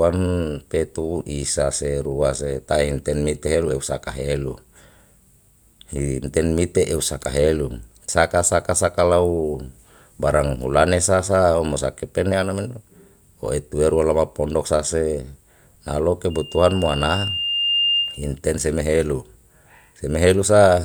petu isa seru rua setae hinten mite lu sakahelu himten mite eu saka helu saka saka saka lau barang ulanesasa musakepen ana maneo, ho etueru olama pondok sa se nalo kebutuhan mo ana inten seme helu seme helu sa